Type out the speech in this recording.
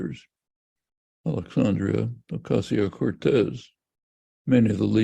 Alexandria Ocasio Cortez, many of the